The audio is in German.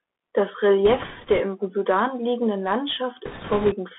Das Relief der im Sudan liegenden Landschaft ist vorwiegend